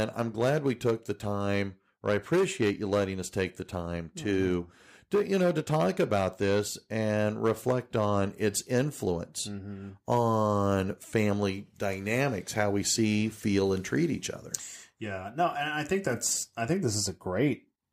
I'm glad we took the time, or I appreciate you letting us take the time to, mm-hmm. to you know, to talk about this and reflect on its influence mm-hmm. on family dynamics, how we see, feel, and treat each other. Yeah. No, and I think that's I think this is a great